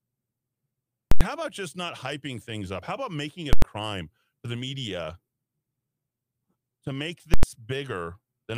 how about just not hyping things up? How about making it crime for the media to make this bigger